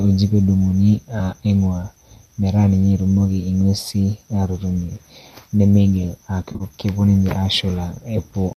oji pe dung'oki petumoki ng'uesin atotonie aku kepuo ninche aashula.